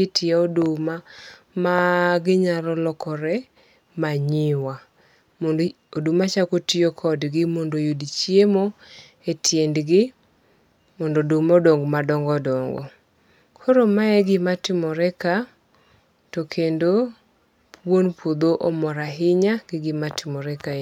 e tie oduma ma ginyalo lokore manure mondo oduma chako tiyo kodgi mondo oyud chiemo e tiendgi mondo oduma odong madongo dongo. Koro mae gima timore ka to kendo wuon puodho omor ahinya gi gima timore